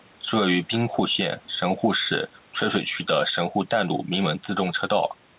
是位于兵库县神户市垂水区的神户淡路鸣门自动车道